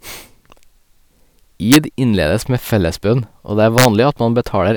Id innledes med fellesbønn, og det er vanlig at man betaler